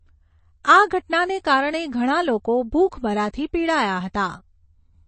આ ઘટનાને કારણે ઘણા લોકો ભૂખમરાથી પીડાયા હતા.